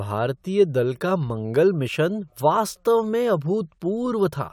भारतीय दल का मंगल मिशन वास्तव में अभूतपूर्व था!